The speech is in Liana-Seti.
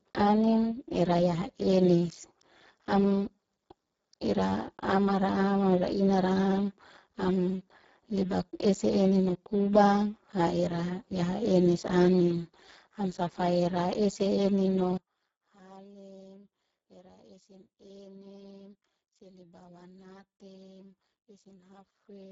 anin irayaha enis, am ira amara am inara am, am lebak ese enino kubang haira ya enisa anin. Am safayara esi enino halem era esen eni selibabawanate esen hafwem